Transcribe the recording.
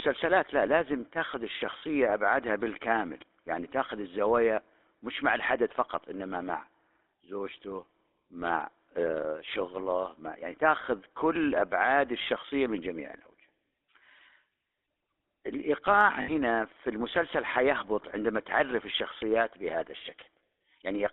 المسلسلات لا لازم تاخذ الشخصيه ابعادها بالكامل يعني تاخذ الزوايا مش مع الحدث فقط انما مع زوجته مع آه، شغله مع يعني تاخذ كل ابعاد الشخصيه من جميع الاوجه الايقاع هنا في المسلسل حيهبط عندما تعرف الشخصيات بهذا الشكل يعني